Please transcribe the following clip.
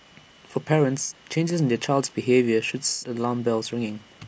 for parents changes in their child's behaviour should set alarm bells ringing